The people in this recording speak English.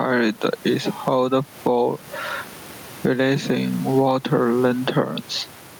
parade is held for releasing water lanterns.